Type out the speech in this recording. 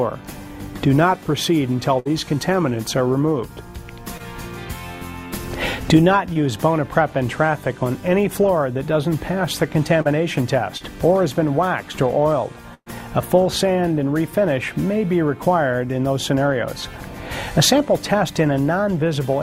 Do not proceed until these contaminants are removed. Do not use Bona Prep in traffic on any floor that doesn't pass the contamination test or has been waxed or oiled. A full sand and refinish may be required in those scenarios. A sample test in a non-visible